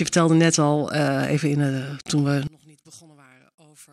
je vertelde net al, eh, even in, de, toen we nog niet begonnen waren, over